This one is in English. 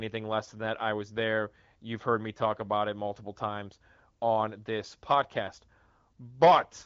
anything less than that. I was there. You've heard me talk about it multiple times on this podcast. But